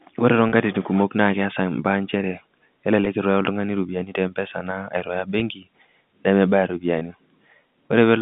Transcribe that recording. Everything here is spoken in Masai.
Ore tonkatitin kumok naa keasa mbaa nchere, kelelek eiruaya oltung'ani iropiani te mpesa airuaya benki nemebaya iropiani. Ore pelo